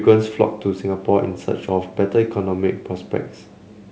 immigrants flocked to Singapore in search of better economic prospects